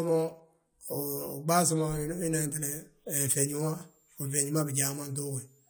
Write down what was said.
mo, baasi ma wina feñe wo, feñe ma binyaa bo, feñe ma bjaa ma ntuugi,